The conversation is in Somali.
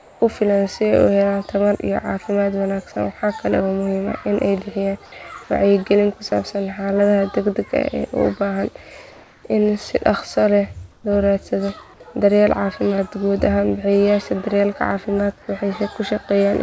ku filan iyo cunto nafaqo leh si uu u bogsado waalidiintu waa inay ka fogaadaan inay siiyaan daawooyin aan dhakhtar oggolaan siilka looga hortago waxyeelo dhacdo marka ilmaha qandho qabto waa